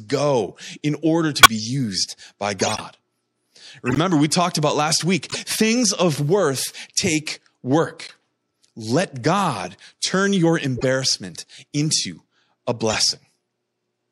go in order to be used by God. Remember, we talked about last week things of worth take work. Let God turn your embarrassment into a blessing